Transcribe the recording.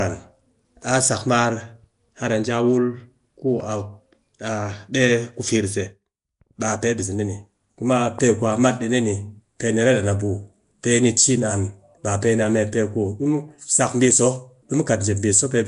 an, daa sak mar har a ji a wul ku a ku a dee ku fir se ɓe a pe bise dee ni, kuma mop tɨ pe ku a mat ɗi dee ni, pee ni ret an a buu, pe ni cin an, ba pe ni a mee pe ku, di mu sak bii so, ɗi mu kat jep bii so pe